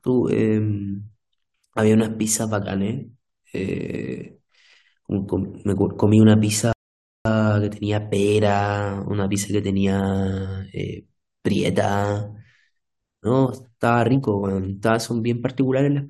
Estuvo, em, había unas pizzas bacanes. eh, un- com- me co- comí una pizza que tenía pera, una pizza que tenía eh, prieta. No, estaba rico, weón. Estaba- son bien particulares las